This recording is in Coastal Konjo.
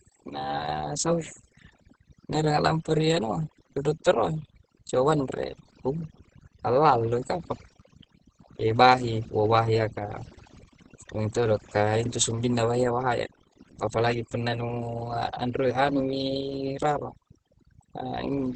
na sauwa ngara lamperi yanoang, toro-toroang cowandre oh allalu'i kapang. yebahi wowahya ka intoro kaintu sumbinna wahea fa haya, fafalayi ippunna nu andro anu ing rara,